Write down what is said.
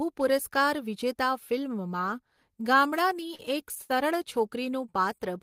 પુરસ્કાર વિજેતા ફિલ્મમાં ગામડાની એક સરળ છોકરીનું પાત્ર